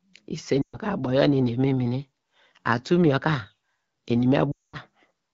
isen ka ubo yor nu eru eva me meme, atumin yor ka eni me